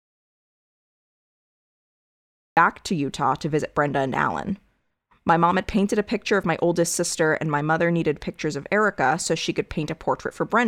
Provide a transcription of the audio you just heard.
American back to Utah to visit Brenda and Allen. My mom had painted a picture of my oldest sister, and my mother needed pictures of Erica so she could paint a portrait for